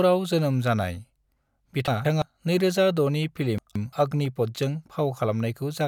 जोनोम जानाय, बिथाङा 2006नि फिल्म अग्निपथजों फाव खलामनायखौ